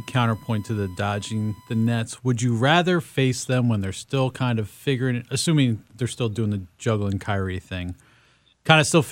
counterpoint to the dodging the Nets, would you rather face them when they're still kind of figuring it, assuming they're still doing the juggling Kyrie thing, kind of still